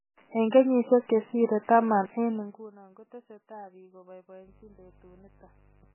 Eng kenyeshek chesirei taman eng nguno kotesetai bik ko baibajin betunitok.